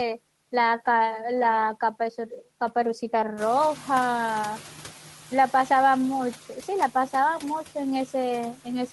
la, ca- la caperu- caperucita roja, la pasaba mucho, sí, la pasaba mucho en ese, en ese